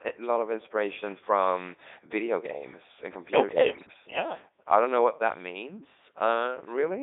of, a lot of inspiration from video games and computer okay. games. Yeah, I don't know what that means, uh, really,